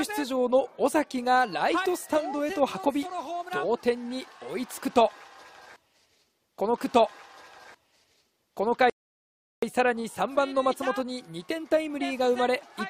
出場の尾崎がライトスタンドへと運び同点に追いつくと。この回さらに3番の松本に2点タイムリーが生まれ